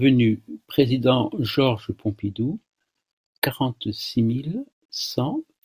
Avenue Président Georges Pompidou, quarante-six mille cent